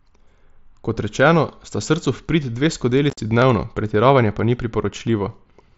Kot rečeno, sta srcu v prid dve skodelici dnevno, pretiravanje pa ni priporočljivo.